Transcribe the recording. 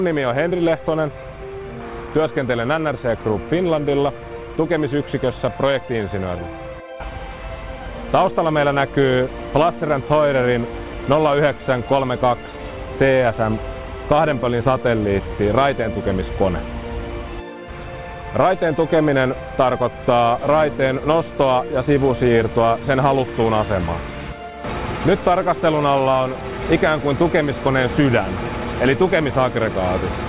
nimi on Henri Lehtonen. Työskentelen NRC Group Finlandilla tukemisyksikössä projektiinsinööri. Taustalla meillä näkyy Plasser toiderin 0932 CSM kahden pölin satelliitti raiteen tukemiskone. Raiteen tukeminen tarkoittaa raiteen nostoa ja sivusiirtoa sen haluttuun asemaan. Nyt tarkastelun alla on ikään kuin tukemiskoneen sydän eli tukemisaggregaatit.